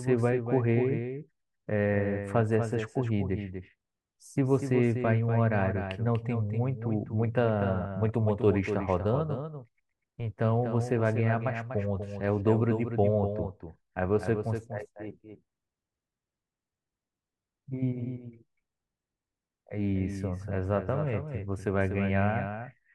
você vai correr, eh, fazer essas corridas. Se você vai em um horário que não tem muito, muita, muito motorista rodando, então você vai ganhar mais pontos. É o dobro de ponto. Aí você consegue. E- é Isso, exatamente. Você vai ganhar